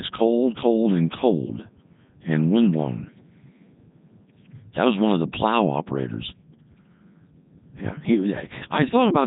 cold, cold, and cold, and windblown. That was one of the plow operators. Yeah, he. I thought about